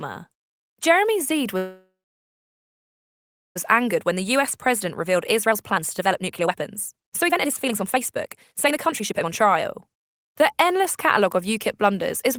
Jeremy Zeid was angered when the US president revealed Israel's plans to develop nuclear weapons. So he vented his feelings on Facebook, saying the country should put him on trial. The endless catalogue of UKIP blunders is